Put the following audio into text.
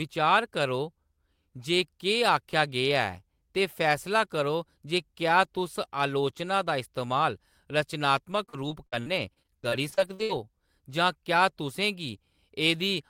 बिचार करो जे केह्‌‌ आखेआ गेआ ऐ ते फैसला करो जे क्या तुस अलोचना दा इस्तेमाल रचनात्मक रूप कन्नै करी सकदे ओ जां क्या तुसें गी एदी